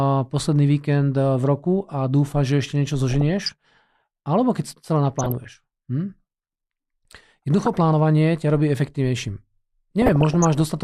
posledný víkend e, v roku a dúfaš, že ešte niečo zoženieš, alebo keď celé naplánuješ. Hm? Jednoducho plánovanie ťa robí efektívnejším. Neviem, možno máš dostatok